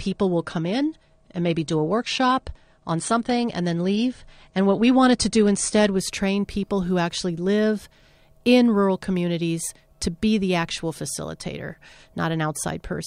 people will come in and maybe do a workshop on something and then leave. And what we wanted to do instead was train people who actually live in rural communities to be the actual facilitator, not an outside person.